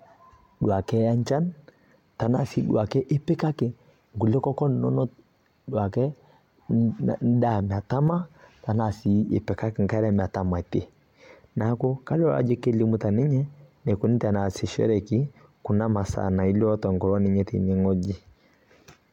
duake enchan ipikaki inkokon enaa sii duake ipikaki inkokon endaa metaama enaa sii ipikaki enkare namatie. Neeku kadol naa ajo kelimuta ninye enaikuni teneesishoreki kuna masaa nailo tenkopang ninye tenewueji